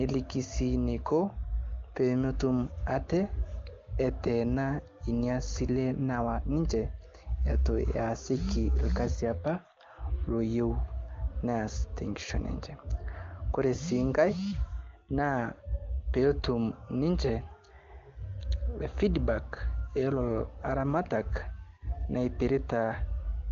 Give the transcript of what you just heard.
niliki sii neko pemetum ate atenaa nia sile nawa niche atu ayasiki lkasi apa loyeu neas tenkishon enche, Koresii nkae naa petum ninche feedback elolo aramatak nepirita